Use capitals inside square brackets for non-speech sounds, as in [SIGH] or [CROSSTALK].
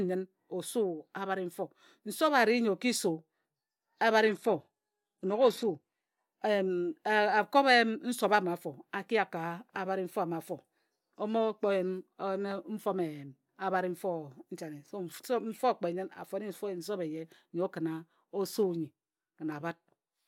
nyin-nyin osu abare mfor. sob areh nyi oki su abare mfor onok osu [HESITATION] okobe sob ama afor aki yak ka abare mfor ama afor omo kpo yen [HESITATION] abare mfor nchane. So mfor kpe nyin afone sob eye ńyi okuna osu nyine kin abad